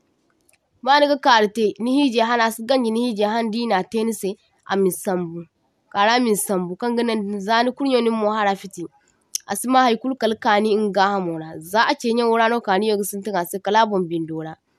ba niga karate ni hijai haŋe asi ganji ni hijai haŋe dina te nise amin sambu, kara min sambu kaŋ ganan za ni kurnyo nin mohara fiti asima haikulu kal kaŋi inga gahamo ra, za’ache nyawo rano kaŋiyo ga sintin ase kalabon bindora,